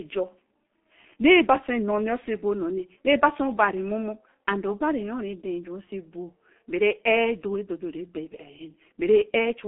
ɛjor reba basi nnarne oso ebo-nor rebosi obarimumu and obari-yor re den juu-so ebo ben ɛr ɛdu redodo ɛbie bi ben ɛr chua